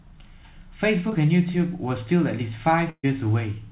Facebook and YouTube were still at least five years away